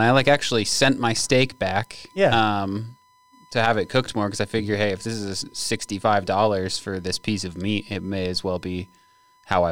I like actually sent my steak back. Yeah. Um, to have it cooked more because I figure, hey, if this is sixty five dollars for this piece of meat, it may as well be how I